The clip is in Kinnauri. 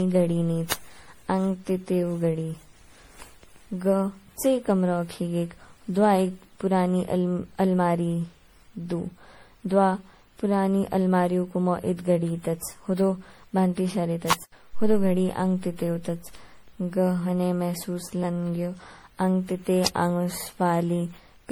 घडी नीच, आंग तेते ऊ घडी। ग चेई कमरो खीगेक, दवा ईद पुरानी अलमारी दू। दवा पुरानी अलमारी ऊ कुमो ईद घडी तच होदो भांति शारे तच। होदो घड़ी आंग तेते ओ तच, ग हने महसूस लानगयो आंग तेते आंगिस वाली